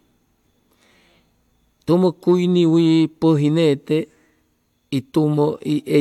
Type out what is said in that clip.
tumʉ cuy niwi pʉji nete y tumʉ y